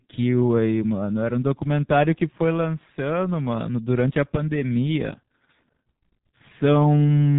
Kill aí, mano. Era um documentário que foi lançando, mano, durante a pandemia. São.